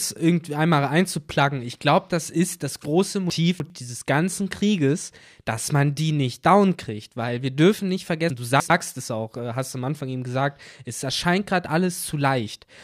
irgendwie einmal einzuplacken, ich glaube, das ist das große Motiv dieses ganzen Krieges, dass man die nicht down kriegt, weil wir dürfen nicht vergessen, du sagst es auch, äh, hast am Anfang eben gesagt, es erscheint gerade alles zu leicht.